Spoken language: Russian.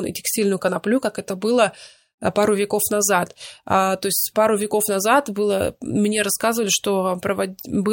и текстильную коноплю, как это было а, пару веков назад. А, то есть пару веков назад было, мне рассказывали, что провод... было